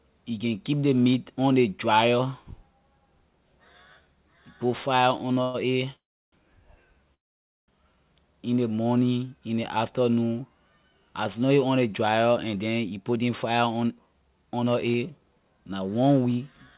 You can keep ley meat on ley dryer you put fire under a in ley morning in ley afternoon as long a on ley dryer and then you putting fire und- under it when la one week